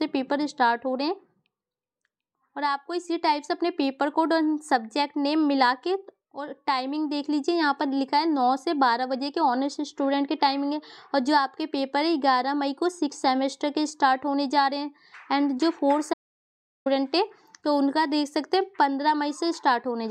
से paper start हो रहे हैं और आपको इसी टाइप से अपने पेपर कोड और सब्जेक्ट नेम मिला के और टाइमिंग देख लीजिए यहाँ पर लिखा है नौ से बारह बजे के ऑनर्स स्टूडेंट के टाइमिंग है और जो आपके पेपर है ग्यारह मई को सिक्स सेमेस्टर के स्टार्ट होने जा रहे हैं एंड जो फोर्थ स्टूडेंट है तो उनका देख सकते हैं पंद्रह मई से स्टार्ट होने